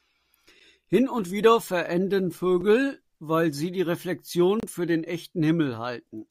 Hin und wieder verenden Vögel, weil sie die Reflexion für den echten Himmel halten.